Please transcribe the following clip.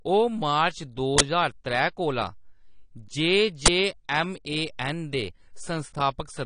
ओह्‌‌ मार्च दो ज्हार त्रै कोला जे.जे.एम.ए.एन. दे संस्थापक